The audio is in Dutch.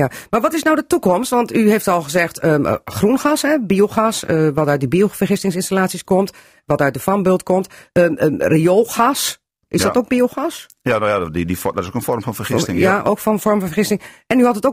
Ja, maar wat is nou de toekomst? Want u heeft al gezegd ehm, eh, groen gas, hè, biogas, eh, wat uit die biovergistingsinstallaties komt, wat uit de vanbult komt, um, rioolgas. Is dat ook biogas? Ja, nou ja, die, die, dat is ook een vorm van vergisting. Oh, ja, ja, ook van vorm van vergisting. En u had het ook